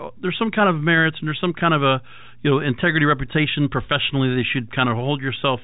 uh, there's some kind of merits and there's some kind of a you know integrity, reputation, professionally, they should kind of hold yourself